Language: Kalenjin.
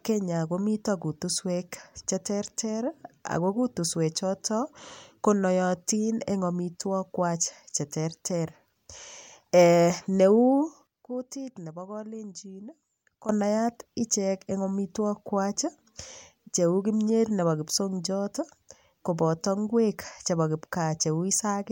Kenya komito kutuswek cheterter ako kutuswechoto konoyotin eng' omitwokwach cheterter neu kutit nebo kalenjin konayat ichek eng' omitwokwach cheu kimyet nebo kipsokiot koboto ngwek chebo kipkaa cheu isakek